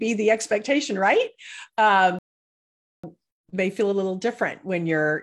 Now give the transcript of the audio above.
be the expectation, right? Um, may feel a little different when you're